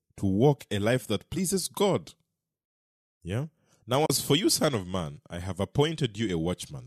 to walk a life that pleases God. Yeah? Now, as for you, son of man, I have appointed you a watchman